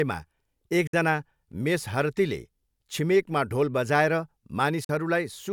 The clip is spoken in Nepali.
एकजना मेसहरतीले छिमेकमा ढोल बजाएर मानिसहरूलाई